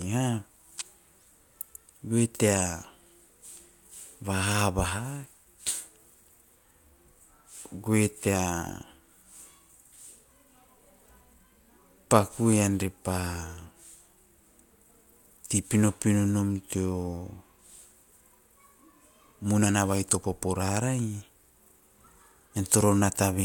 ha, goe tea vahaha vaha, goe tea paku ean re pa te pinopino nom teo munana vai to popo rarai, ean toro nata